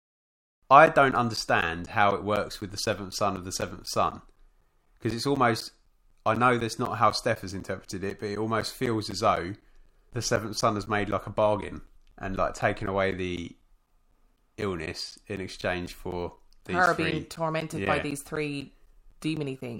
I don't understand how it works with the seventh son of the seventh son. Because it's almost, I know that's not how Steph has interpreted it, but it almost feels as though the seventh son has made like a bargain and like taken away the illness in exchange for these her three, being tormented yeah. by these three demony things.